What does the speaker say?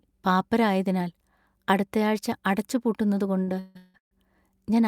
പാപ്പരായതി അടുത്തയാഴ്ച അടച്ചുപൂട്ടുന്നതുകൊണ്ട് ഞാൻ